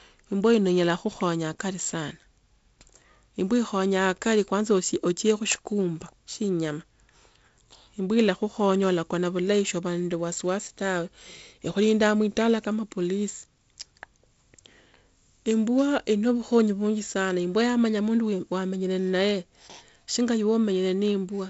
Imbwa inonyala ikhonya akali sana. Imbwa ikhonya kali kwanza osie- usiekho shikumba shywa inyama. Imbwa ilakhukonya ukone bulayi so li nende wasiwasi tawe. Ikhulinda mu itala kama polisi. Imbwa ino bukhonyi mwingi sana, imbwa yamanya mundu yen- wamenyiren naee shingayuomeyeni imbua